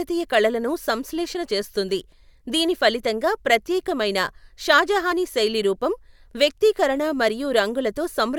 భారతీయ కళలను సంశ్లేషణ చేస్తుంది, దీని ఫలితంగా ప్రత్యేకమైన షాజహానీ శైలి రూపం, వ్యక్తీకరణ మరియు రంగులతో